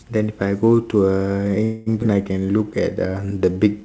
then I go to uh england I can look at the the big